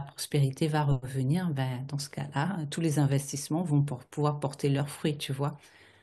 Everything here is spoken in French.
prospérité va revenir, ben, dans ce cas-là, tous les investissements vont pour, pouvoir porter leurs fruits, tu vois.